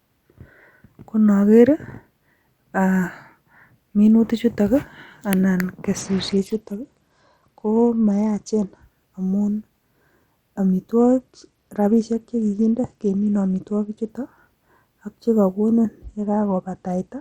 Konogeer i,minutikchuton anan kesisiyeet chutok ko mayachen, amun rabishek che kikinde kemine amitwogichutok ak chekakonin yekakobataitai